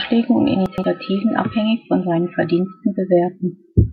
Vorschläge und Initiativen abhängig von seinen Verdiensten bewerten.